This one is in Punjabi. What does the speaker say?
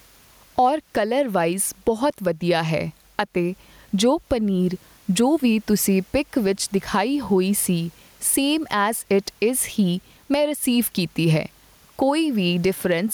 ਔਰ ਕਲਰ ਵਾਈਜ਼ ਬਹੁਤ ਵਧੀਆ ਹੈ ਅਤੇ ਜੋ ਪਨੀਰ ਜੋ ਵੀ ਤੁਸੀਂ ਪਿੱਕ ਵਿੱਚ ਦਿਖਾਈ ਹੋਈ ਸੀ ਸੇਮ ਐਜ ਇੱਟ ਇਜ਼ ਹੀ ਮੈਂ ਰਸੀਵ ਕੀਤੀ ਹੈ ਕੋਈ ਵੀ ਡਿਫ਼ਰੈਂਸ